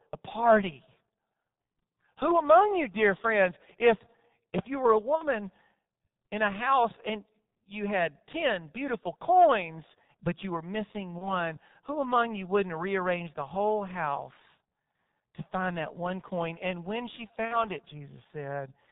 a party. Who among you, dear friends, if if you were a woman in a house and you had 10 beautiful coins, but you were missing one, who among you wouldn't rearrange the whole house to find that one coin? And when she found it, Jesus said,